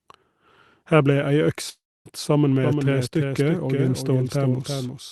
Her ble ei øks sammen med et trestykke og en ståltermos.